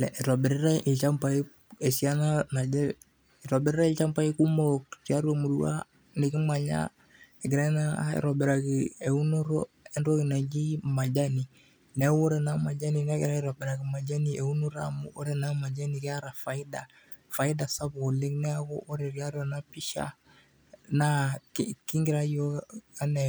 itobiritae ilchambai esiana naje, ilchambai kumok eunoto entoki naji, naa majani nagirai atobiraki eunoto, ore naa majani naa keeta faida, sapuk oleng neeku, ore pee iyata enapisha, naa kigira iyiok enaa